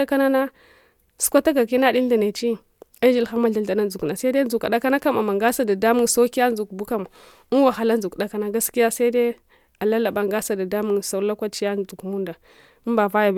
dakanana sukwatagaka ina di ndechi eh’ shilhama thad thada ndzukna sede ndzuka kudakanekam amungasa dadamun saukiya ndzuk bukam unwahala ndzuk kudakana gaskiya sede alalaba ungasa dada mung sawun loka chiya ndzuk